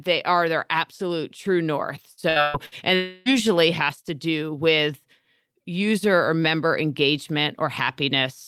they are their absolute true north. So and usually has to do with user or member engagement or happiness.